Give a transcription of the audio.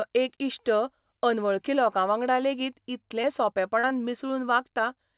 एक इश्ट अनवळखी लोकावांगडा लेगीत इतलें सोंपेपणान मिसळून वागता,